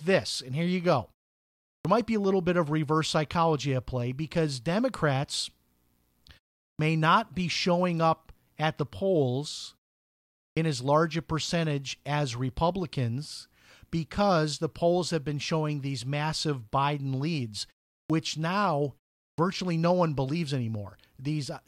this, and here you go there might be a little bit of reverse psychology at play because Democrats may not be showing up at the polls in as large a percentage as Republicans because the polls have been showing these massive Biden leads, which now virtually no one believes anymore. These